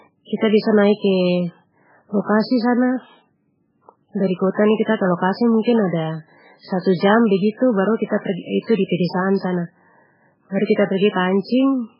kita biasa naik ke lokasi sana, dari kota ni kita ke lokasi mungkin ada satu jam begitu baru kita perg-itu di pedesaan sana, baru kita pergi pancing